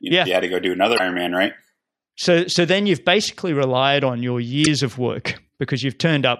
You, yeah. You had to go do another Ironman, right? So, so then you've basically relied on your years of work because you've turned up,